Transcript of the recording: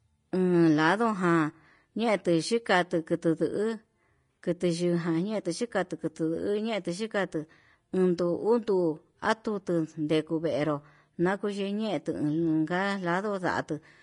uun lado ján ñetuu xhikatuu kutuu tutu, kutu ñujan ñeto xhikatu tukutu hu ñetuu xhikatu, unto unto atutu ndekuveró nakuniyeto unka lando lato